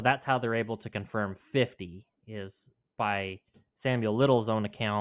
that's how they're able to confirm 50 is by Samuel Little's own